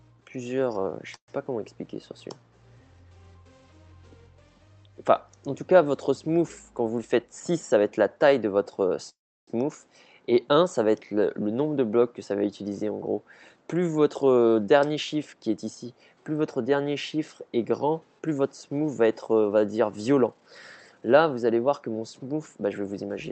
plusieurs. je sais pas comment expliquer sur celui enfin, en tout cas, votre smooth, quand vous le faites 6, ça va être la taille de votre euh, smooth. Et 1, ça va être le, nombre de blocs que ça va utiliser en gros. Plus votre euh, dernier chiffre qui est ici, plus votre dernier chiffre est grand, plus votre smooth va être, euh, va dire, violent. Là, vous allez voir que mon smooth, bah, je vais vous imaginer